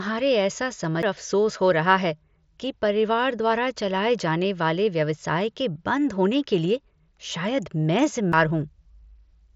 तुम्हारे ऐसा समझने अफसोस हो रहा है कि परिवार द्वारा चलाए जाने वाले व्यवसाय के बंद होने के लिए शायद मैं जिम्मेदार हूँ।